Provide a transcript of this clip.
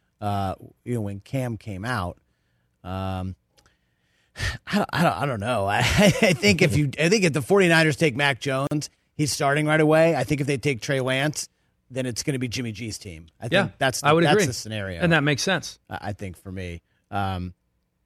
Uh, you know, when Cam came out, um, I don't, I don't, I don't know. I, I think if you, I think if the 49ers take Mac Jones he's starting right away. I think if they take Trey Lance, then it's going to be Jimmy G's team. I think yeah, that's the, I would that's agree. the scenario, and that makes sense. I think for me, um,